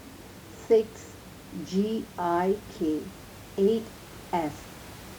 six G I K eight F